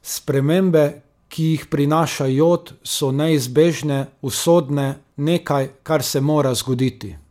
Spremembe, ki jih prinaša jod, so neizbežne, usodne, nekaj, kar se mora zgoditi.